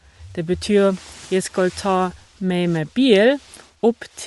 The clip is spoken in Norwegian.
Det betyr, jeg skal ta med meg bil opp